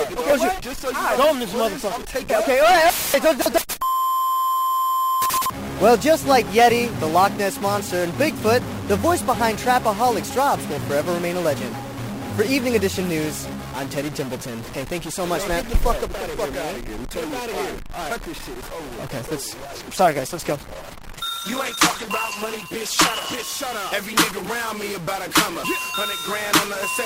you are? Okay, just so you know, dumb this motherfucker. I'm taking. Okay, all right. Don't, don't, don't. Well, just like Yeti, the Loch Ness Monster, and Bigfoot, the voice behind Trapaholics Drops will forever remain a legend. For Evening Edition News, I'm Teddy Templeton. Hey, thank you so hey, much, bro, man. Get the fuck up out, of, fuck here, out of here, We told you it's here. Right. Cut this shit. It's over. Okay, it's let's. Over. Sorry, guys. Let's go. You ain't talking about money, bitch, shut up. Bitch, shut up. Every nigga around me about a come up. Yeah. 100 grand on the